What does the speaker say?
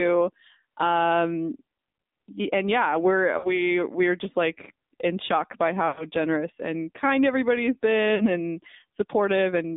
do. Um, and yeah, we're, we, we're just like in shock by how generous and kind everybody's been and supportive. And